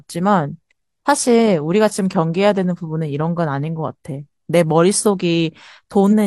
맞지만, 사실 우리가 지금 경계해야 되는 부분은 이런 건 아닌 것 같아. 내 머릿속이 돈으로만 찼느냐,